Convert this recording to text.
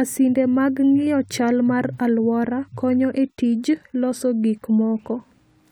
Masinde mag ng'iyo chal mar alwora konyo e tij loso gik moko.